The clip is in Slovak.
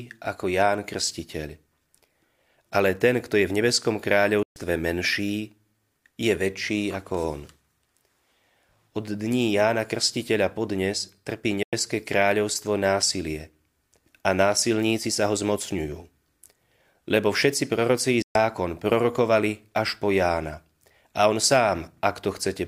ako Ján Krstiteľ. Ale ten, kto je v nebeskom kráľovstve menší, je väčší ako on. Od dní Jána Krstiteľa podnes trpí nebeské kráľovstvo násilie a násilníci sa ho zmocňujú. Lebo všetci proroci zákon prorokovali až po Jána – a on sám, ak to chcete